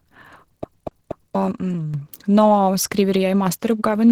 Og nå skriver jeg masteroppgaven